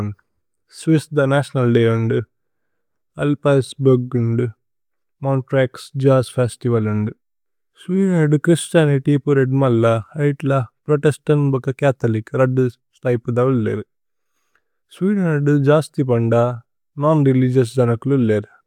Is Swiss national day, Alpsburg, and Montreux jazz festival. Switzerland is not entirely Christian. There are only two types of Catholics, Protestants and Catholics. Switzerland does not have many non-religious people. They